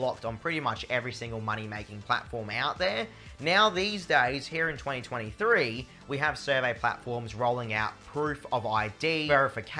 blocked on pretty much every single money-making platform out there, now, these days, here in 2023, we have survey platforms rolling out proof of ID verification